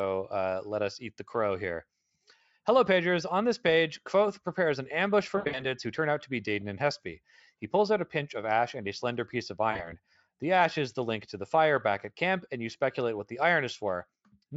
So uh, let us eat the crow here. Hello, Pagers. On this page, Kvothe prepares an ambush for bandits who turn out to be Dedan and Hespe. He pulls out a pinch of ash and a slender piece of iron. The ash is the link to the fire back at camp, and you speculate what the iron is for.